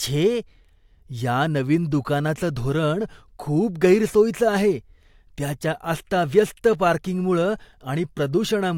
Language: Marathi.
छे! या नवीन दुकानाचं धोरण खूप गैरसोयीचं आहे. त्याच्या अस्ताव्यस्त पार्किंगमुळं आणि प्रदूषणामुळं